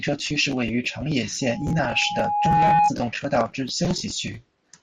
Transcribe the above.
车区是位于长野县伊那市的中央自动车道之休息区。